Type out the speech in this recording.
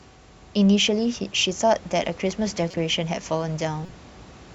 initially he she thought that a Christmas decoration had fallen down